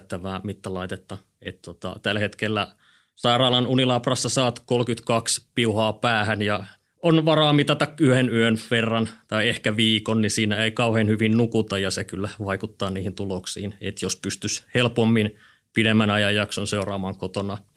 tökättävää mittalaitetta. Et tota, tällä hetkellä sairaalan unilabrassa saat 32 piuhaa päähän ja on varaa mitata yhden yön verran tai ehkä viikon, niin siinä ei kauhean hyvin nukuta ja se kyllä vaikuttaa niihin tuloksiin. Et jos pystyisi helpommin pidemmän ajan jakson seuraamaan kotona,